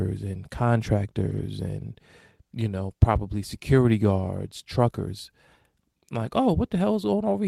and contractors and, you know, probably security guards, truckers, like, oh, what the hell's on over